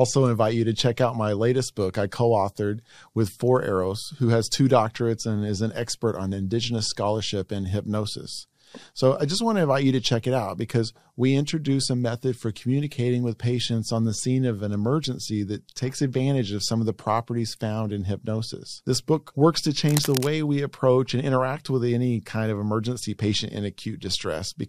also invite you to check out my latest book I co authored with Four Arrows, who has two doctorates and is an expert on indigenous scholarship and hypnosis. So I just want to invite you to check it out because we introduce a method for communicating with patients on the scene of an emergency that takes advantage of some of the properties found in hypnosis. This book works to change the way we approach and interact with any kind of emergency patient in acute distress